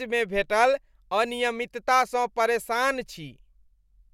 भेटल अनियमिततासँ परेशान छी।